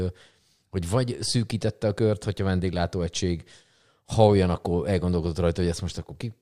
hogy vagy szűkítette a kört, hogyha vendéglátóegység, ha olyan, akkor elgondolkodott rajta, hogy ezt most akkor